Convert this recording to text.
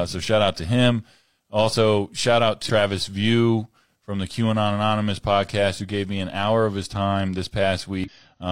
so shout out to him. Also, shout out Travis View from the QAnon Anonymous podcast, who gave me an hour of his time this past week